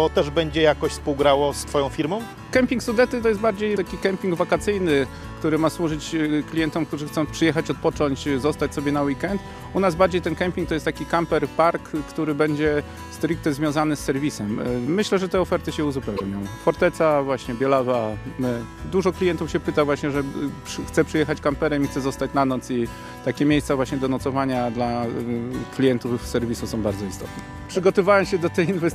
też będzie jakoś współgrało z Twoją firmą? Kemping Sudety to jest bardziej taki kemping wakacyjny, który ma służyć e, klientom, którzy chcą przyjechać, odpocząć, e, zostać sobie na weekend. U nas bardziej ten camping to jest taki camper park, który będzie stricte związany z serwisem. E, myślę, że te oferty się uzupełnią. Forteca, właśnie Bielawa. Dużo klientów się pyta właśnie, że chce przyjechać kamperem i chce zostać na noc i takie miejsca właśnie do nocowania dla klientów serwisu są bardzo istotne. Przygotowałem się do tej